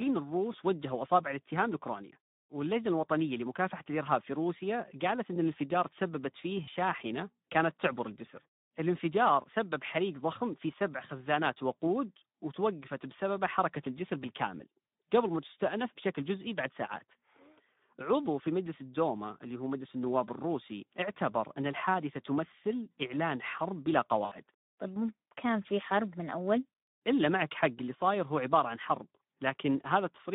الروس وجهوا أصابع الاتهام لأوكرانيا واللجنة الوطنية لمكافحة الإرهاب في روسيا قالت أن الانفجار تسببت فيه شاحنة كانت تعبر الجسر الانفجار سبب حريق ضخم في سبع خزانات وقود وتوقفت بسببه حركة الجسر بالكامل قبل ما تستأنف بشكل جزئي بعد ساعات عضو في مجلس الدوما اللي هو مجلس النواب الروسي اعتبر أن الحادثة تمثل إعلان حرب بلا قواعد طيب مو كان في حرب من أول؟ إلا معك حق اللي صاير هو عبارة عن حرب لكن هذا التصريح